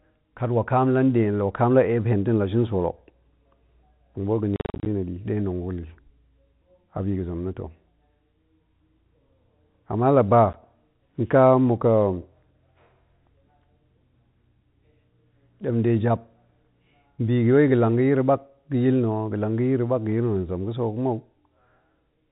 Kat wakam la nɗe, wakam la ep hen ta̱ la shin sool o. tong ɓoot ga̱ niak bi na̱ ni ɗe tong wul i, abi ga̱ zem na̱ ta̱, ama la ba nka muk ɗemde jap bi ga̱ fe ga̱ lang ga̱ yir aɓk ga̱yil na̱ ho, ga̱ lang ga̱ yir ɓak ga̱ yir na̱ o hen zem ga̱ sek hok muo,